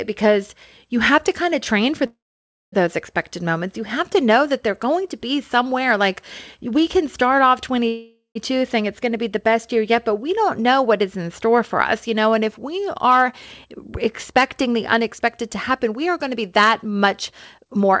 because you have to kind of train for those expected moments. You have to know that they're going to be somewhere. Like we can start off 22 saying it's going to be the best year yet, but we don't know what is in store for us, you know? And if we are expecting the unexpected to happen, we are going to be that much more